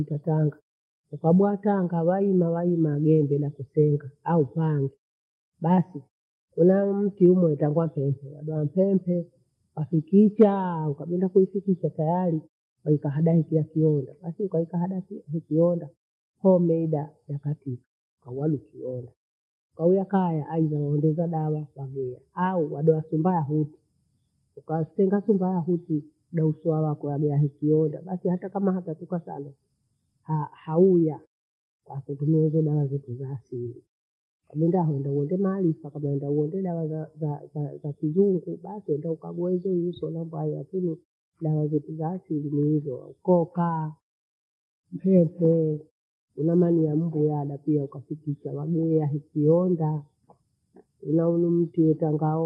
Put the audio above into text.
wetike Tanga, ukabua Tanga waima waimaa jembe nakesenga au panga. Basi ena mti umwe tangwa soisoia adwa ntwentwe afikichaa ukabinda kuichikicha tayari wahika hada yetu yasioza. Basi ukaika hada sio hikionda fomeida wakatika, wauya miti yole. Kauya kaya aitha huendeza dawa kwavio au wadea simba haetu, ukasenga senga haya hiti doukwea waku wagea hisiole. Basi hata kama hatapikwa salu ha- hauya basi kujua hizo dawa zekwize hasili. Kabinda hundi hendema halisa kabla uwinde wendela za- za- za- zakizungu basi enda ikague izo izo na bwaya yakiie. Dawa zetu za asili ziweze okokaa ntetee inamanye ya mbu yada tia ukafutika wagea hiki hondaa unaunye mtu wetanga